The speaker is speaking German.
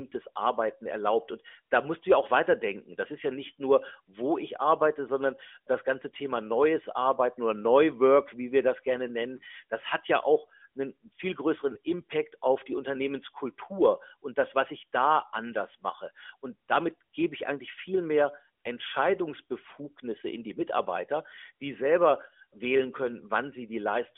Arbeiten erlaubt. Und da musst du ja auch weiterdenken. Das ist ja nicht nur, wo ich arbeite, sondern das ganze Thema neues Arbeiten oder Neuwork, wie wir das gerne nennen, das hat ja auch einen viel größeren Impact auf die Unternehmenskultur und das, was ich da anders mache. Und damit gebe ich eigentlich viel mehr Entscheidungsbefugnisse in die Mitarbeiter, die selber wählen können, wann sie die Leistung